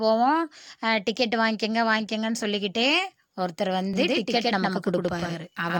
போவோம் டிக்கெட் வாங்கிக்கங்க வாங்கிக்கங்கன்னு சொல்லிக்கிட்டே ஒருத்தர் வந்து டிக்கெட் நமக்கு கொடுப்பாரு அவர்